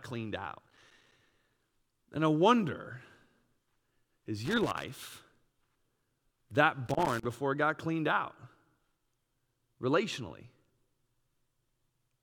cleaned out. And I wonder is your life, that barn before it got cleaned out, relationally,